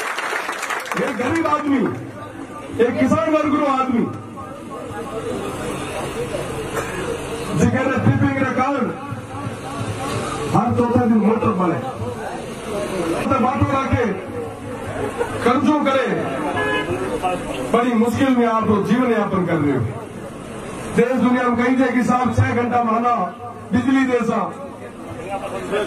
एक गरीब आदमी एक किसान वर्ग नो आदमी जिगर टिपिंग के कारण हर चौथा दिन मोटर बने मतलब बाटो रखे कर्जों करे बड़ी मुश्किल में आप लोग जीवन यापन कर रहे हो देश दुनिया में कहीं थे कि साहब छह घंटा महाना बिजली देसा